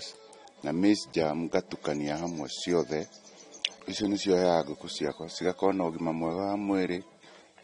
na Maize Germ ngatukania, hamwe ciothe, icio nĩcio heaga ngũkũ ciakũa, cigakorũo na ũgima mwega wa mwĩrĩ,